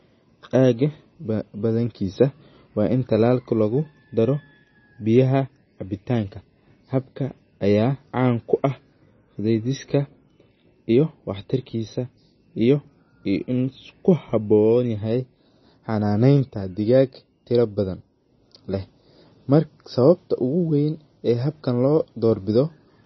aga badankisa waa in talalku lagu daro biyaha cabitanka habka aya can ku ah fudediska iyo wax tarkisa iyo in lasku habonyahay xananenta digag fara badan leh, sawabta weyn oo habka lo dor bido